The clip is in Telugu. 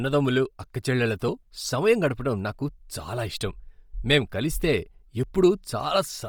అన్నదమ్ములు, అక్కచెల్లెళ్ళతో సమయం గడపడం నాకు చాలా ఇష్టం. మేం కలిస్తే ఎప్పుడూ చాలా